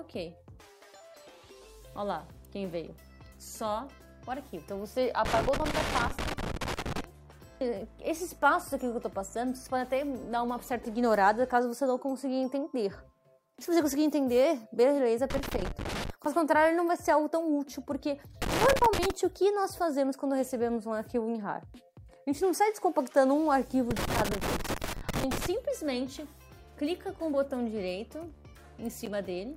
ok. Olha lá, quem veio. Só por aqui. Então você apagou o nome da pasta. Esses passos aqui que eu estou passando, vocês podem até dar uma certa ignorada caso você não consiga entender. Se você conseguir entender, beleza, perfeito. Caso contrário, não vai ser algo tão útil, porque normalmente o que nós fazemos quando recebemos um arquivo em RAR? A gente não sai descompactando um arquivo de cada vez. A gente simplesmente clica com o botão direito em cima dele